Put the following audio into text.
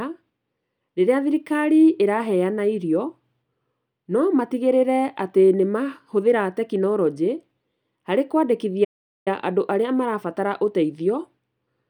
rĩrĩa thirikari ĩraheana irio, no matigĩrĩre atĩ nĩ mahũthĩra tekinoronjĩ, harĩ kwandĩkithia andũ arĩa marabatara ũteithio,